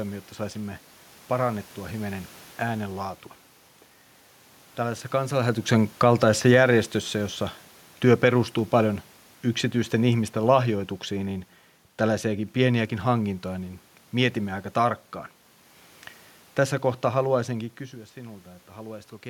jotta saisimme parannettua himenen äänenlaatua. Tällaisessa kansanlähetyksen kaltaisessa järjestössä, jossa työ perustuu paljon yksityisten ihmisten lahjoituksiin, niin tällaisiakin pieniäkin hankintoja niin mietimme aika tarkkaan. Tässä kohtaa haluaisinkin kysyä sinulta, että haluaisitko